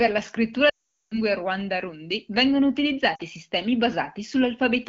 Per la scrittura lingue rwanda-rundi vengono utilizzati sistemi basati sull'alfabeto